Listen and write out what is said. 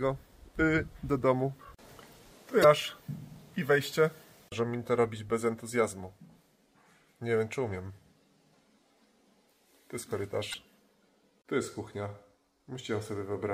Yy, do domu. Tu korytarz i wejście. Możemy to robić bez entuzjazmu. Nie wiem, czy umiem. Tu jest korytarz. Tu jest kuchnia. Musicie ją sobie